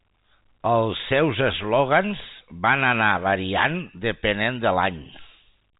Els seus eslògans van anar variant depenent de l'any.